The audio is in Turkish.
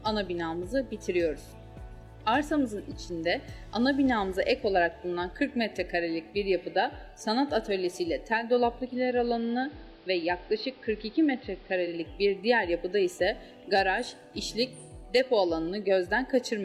ana binamızı bitiriyoruz. Arsamızın içinde ana binamıza ek olarak bulunan 40 metrekarelik bir yapıda sanat atölyesi ile tel dolaplı kiler alanını ve yaklaşık 42 metrekarelik bir diğer yapıda ise garaj, işlik, depo alanını gözden kaçırmayalım.